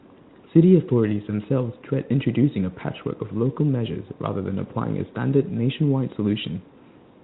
city authorities themselves dread introducing A patchwork of local measures rather than applying A standard nationwide solution